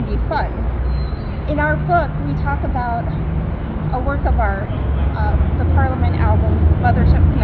be fun. In our book, we talk about a work of art, uh, the Parliament album, Mothership